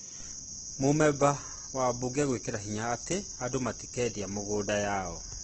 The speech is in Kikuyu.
Mũmemba wa Bunge gwĩkĩra hinya atĩ andũ matikaendia mĩgũnda yao